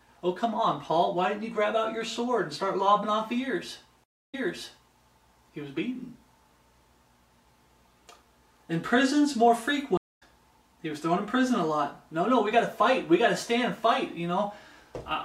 Oh, come on, Paul, why didn't you grab out your sword and start lobbing off ears? He was beaten. In prisons, more frequent. He was thrown in prison a lot. No, no, we got to fight. We got to stand and fight, you know. I